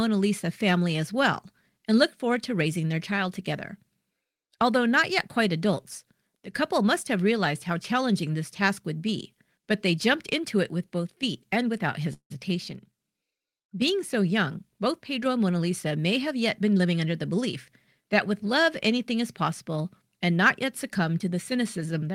Mona Lisa family as well and look forward to raising their child together. Although not yet quite adults, the couple must have realized how challenging this task would be, but they jumped into it with both feet and without hesitation. Being so young, both Pedro and Mona Lisa may have yet been living under the belief that with love anything is possible and not yet succumb to the cynicism